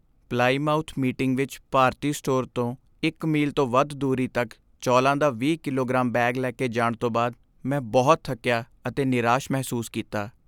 Plymouth meeting ਵਿੱਚ ਭਾਰਤੀ store ਤੋਂ ਇੱਕ ਮੀਲ ਤੋਂ ਵੱਧ ਦੂਰੀ ਤੱਕ ਚੌਲਾਂ ਦਾ 20 ਕਿਲੋਗ੍ਰਾਮ ਬੈਗ ਲੈ ਕੇ ਜਾਣ ਤੋਂ ਬਾਅਦ ਮੈਂ ਬਹੁਤ ਥੱਕਿਆ ਅਤੇ ਨਿਰਾਸ਼ ਮਹਿਸੂਸ ਕੀਤਾ।